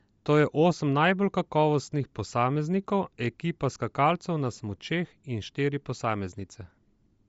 To je osem najbolj kakovostnih posameznikov, ekipa skakalcev na smučeh in štiri posameznice.